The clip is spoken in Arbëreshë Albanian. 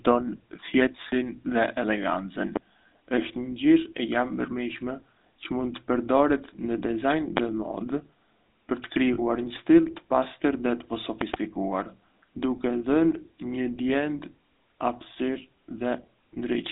kujton thjeshtësinë dhe elegancën. Është një ngjyrë e larmishme çë mund të përdoret në dizajn dhe modë për të krijuar një stil të pastër dhe sofistikuar, duke dhënë një ndjenjë hapesire dhe ndriçimi.